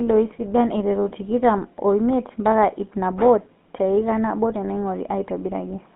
nkiloi sidan aiteru tikitam omiet mpaka ip Nabo teika nabo teneing'ori aaitobiraki.